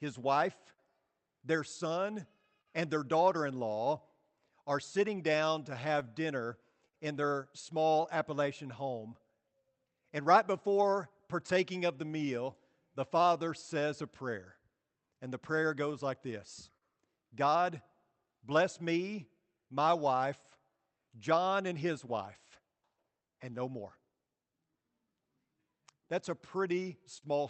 his wife, their son, and their daughter in law are sitting down to have dinner in their small Appalachian home. And right before partaking of the meal, the father says a prayer. And the prayer goes like this God, bless me, my wife, John and his wife, and no more. That's a pretty small